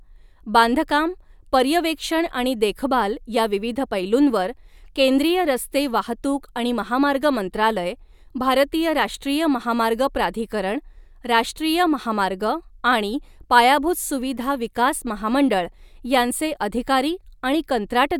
बांधकाम, पर्यवेक्षण आणि देखभाल या विविध पैलूंवर, केंद्रीय रस्ते वाहतूक आणि महामार्ग मंत्रालय, भारतीय राष्ट्रीय महामार्ग प्राधिकरण, राष्ट्रीय महामार्ग आणि पायाभूत सुविधा विकास महामंडळ यांचे अधिकारी आणि कंत्राटदार